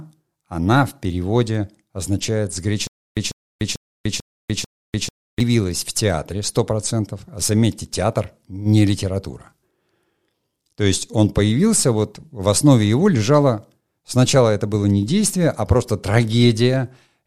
она в переводе означает с греческого появилась в театре 100%, а заметьте, театр не литература. То есть он появился, вот в основе его лежала Сначала это было не действие, а просто трагедия